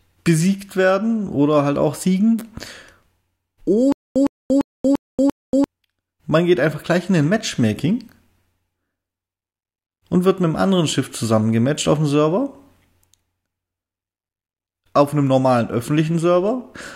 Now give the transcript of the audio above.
besiegt werden oder halt auch siegen. Oder man geht einfach gleich in den Matchmaking und wird mit einem anderen Schiff zusammengematcht auf dem Server. Auf einem normalen öffentlichen Server.